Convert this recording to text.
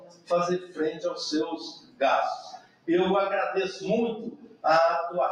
fazer frente aos seus gastos. Eu agradeço muito a atuação